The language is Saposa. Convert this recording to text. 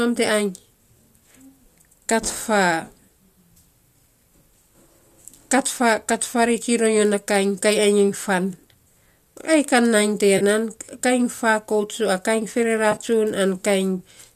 mam te ainy. kat fa kat fa, kat faarei tsuiny ronyo na kain kain ainy iny fan, ain kan nainy tiya nan. kain fakaut, kainy ferera tsun an kain